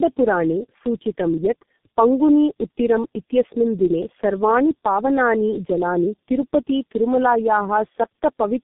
ब्रह्माण्डपुराणे सूचितं यत् पङ्गुनी उत्तिरम् इत्यस्मिन् दिने सर्वाणि पावनानि जलानि तिरुपति तिरुमलायाः सप्त